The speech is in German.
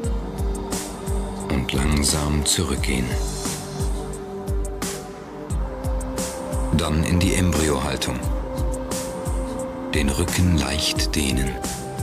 zurückgehen. Dann in die Embryohaltung. Den Rücken leicht dehnen.